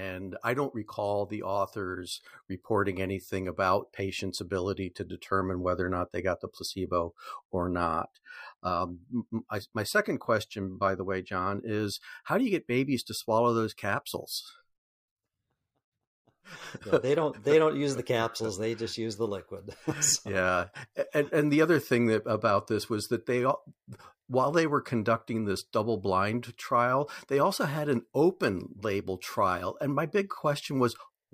and I don't recall the authors reporting anything about patients' ability to determine whether or not they got the placebo or not. Um, my, my second question, by the way, John, is how do you get babies to swallow those capsules? yeah, they don't they don't use the capsules they just use the liquid so. yeah and and the other thing that about this was that they all while they were conducting this double blind trial they also had an open label trial and my big question was